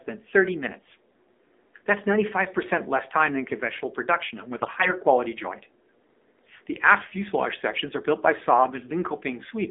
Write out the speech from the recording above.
than 30 minutes. That's 95% less time than conventional production and with a higher quality joint. The aft fuselage sections are built by Saab in Linköping, Sweden,